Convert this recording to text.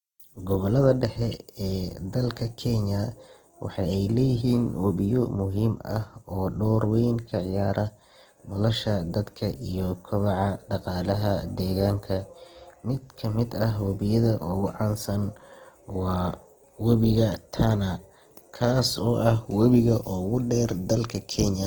Gobollada dhexe ee dalka Kenya waxa ay leeyihiin wabiyo muhiim ah oo door weyn ka ciyaara nolosha dadka iyo kobaca dhaqaalaha deegaanka. Mid ka mid ah wabiyada ugu caansan waa webiga Tana, kaas oo ah webiga ugu dheer dalka Kenya,